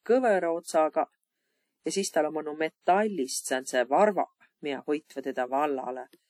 kõvõra otsagaq. Ja sis täl ommaq nuuq metallist sääntseq varvaq, miä hoitvaq tedä vallalõ.